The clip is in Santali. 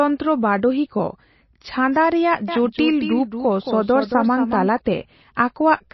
ᱡᱚᱱᱛᱨᱚ ᱵᱟᱰᱳᱦᱤ ᱠᱚ ᱪᱷᱟᱸᱫᱟ ᱨᱮᱭᱟᱜ ᱡᱚᱴᱤᱞ ᱨᱩᱯᱠᱚ ᱥᱚᱫᱚᱨ ᱥᱟᱢᱟᱝᱼᱛᱟᱞᱟᱛᱮ ᱟᱠᱚᱣᱟᱜ